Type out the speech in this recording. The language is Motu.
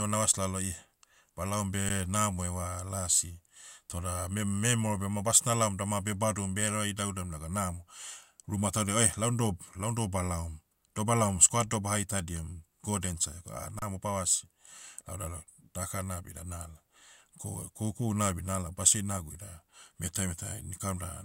doh navas lalo ih, balaom beh name eva lasi. Toda me- memero bema basnalaom dama bebadum behereva idauidaum naga namo. Ruma taudia oe, laundoh- laundoh balaom. Doh balaom squad doh baha itadiam, godens ai. Gwa ah namo bavas. daka nabi da nala. Koue- koukou nabi nala basiai naguida, metaemetae, inikam da,